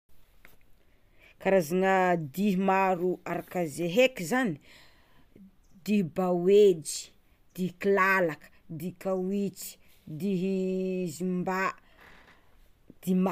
Karazagna dihy maro araka ze heky zany: dihy baoejy, dihy kilalaka, dihy kawitry, dihy zumba, dihy